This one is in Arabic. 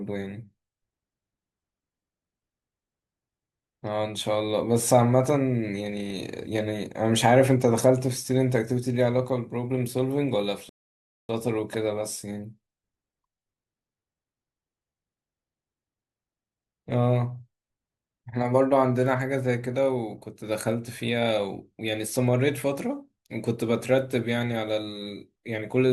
يعني اه ان شاء الله بس عامة يعني يعني انا مش عارف انت دخلت في student activity ليها علاقة بالبروبلم سولفينج ولا في شاطر وكده بس يعني اه احنا برضو عندنا حاجة زي كده وكنت دخلت فيها و- ويعني استمريت فترة وكنت بترتب يعني على ال... يعني كل